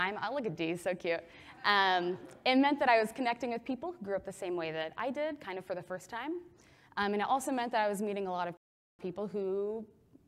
time, I oh, look at D, so cute. Um, it meant that I was connecting with people who grew up the same way that I did, kind of for the first time. Um, and it also meant that I was meeting a lot of people who